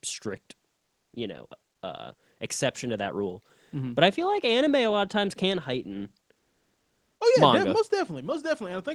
strict, you know, uh, exception to that rule. Mm-hmm. But I feel like anime a lot of times can heighten. Oh yeah, de- most definitely, most definitely. And I think